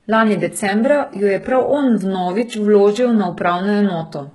Lani decembra jo je prav on vnovič vložil na upravno enoto.